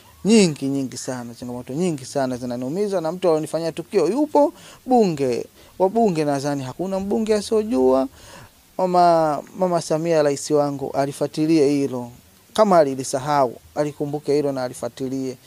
nyingi nyingi sana, changamoto nyingi sana zinaniumiza. Na mtu alionifanyia tukio yupo Bunge wabunge, nadhani hakuna mbunge asiojua. Mama, Mama Samia rais wangu alifatilie hilo, kama alilisahau alikumbuke hilo na alifuatilie.